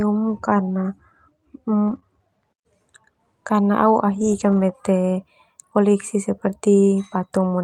karna au ahik mete koleksi seperti patung